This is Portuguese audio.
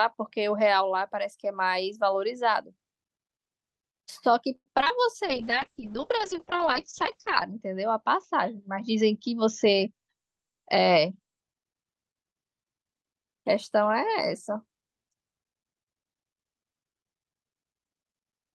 porque o real lá parece que é mais valorizado. Só que para você ir daqui do Brasil para lá é que sai caro, entendeu? A passagem. Mas dizem que você é, questão é essa.